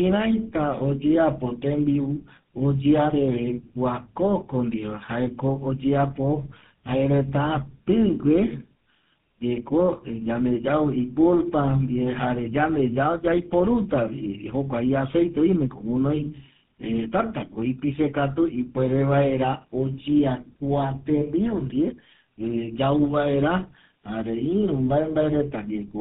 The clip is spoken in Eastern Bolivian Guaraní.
Kiraita oyeapo tembiu oyea reve kua koko ndieva jaeko oyeapo jaereta tƚgue ndieko yande yau ipulpa ndie jare yande yaiporutavi iaceite oimeko guƚnoi tätako ipise katu ipuere vaera oyea kua tembiu ndie yau vaera jare iru mbae mbae reta ndieko